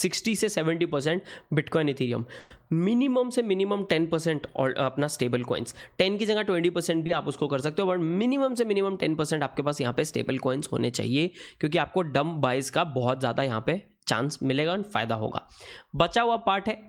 60 से 70 percent bitcoin Ethereum minimum से minimum 10 percent और अपना स्टेबल कॉइन्स 10 की जगह 20 परसेंट भी आप उसको कर सकते हो बट मिनिमम से मिनिमम 10 परसेंट आपके पास यहाँ पे स्टेबल कॉइन्स होने चाहिए क्योंकि आपको डम बाइज का बहुत ज़्यादा यहाँ पे चांस मिलेगा और फायदा होगा बचा हुआ पार्ट है